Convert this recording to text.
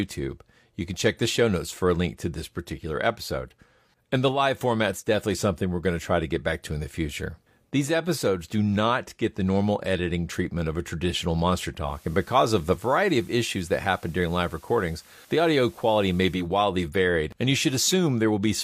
YouTube. You can check the show notes for a link to this particular episode. And the live format's definitely something we're going to try to get back to in the future. These episodes do not get the normal editing treatment of a traditional Monster Talk, and because of the variety of issues that happen during live recordings, the audio quality may be wildly varied, and you should assume there will be some